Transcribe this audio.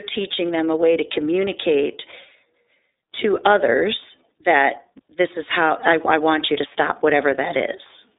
teaching them a way to communicate to others that this is how I, I want you to stop whatever that is.